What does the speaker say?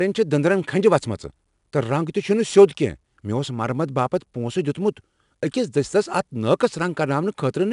چھےٚ دٔندرن کھنٛجہ وژھمژٕ، تہٕ رنٛگ تہ چھنہٕ سیوٚد کینٛہہ۔ مےٚ اوس مرمت باپت پونسہٕ دیتمت، أکس دٔسۍلس اتھِ ناقص رنگ کرناونہٕ خٲطرٕ